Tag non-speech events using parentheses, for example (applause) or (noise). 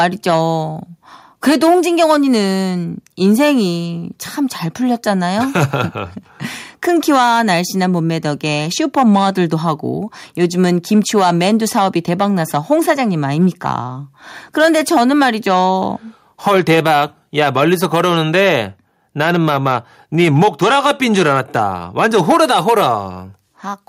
말이죠. 그래도 홍진경 언니는 인생이 참 잘 풀렸잖아요. (laughs) 큰 키와 날씬한 몸매 덕에 슈퍼모델도 하고 요즘은 김치와 맨두 사업이 대박나서 홍 사장님 아닙니까? 그런데 저는 말이죠. 헐 대박. 야 멀리서 걸어오는데 나는 마마 네 목 돌아가 빈 줄 알았다. 완전 호러다 호러. 아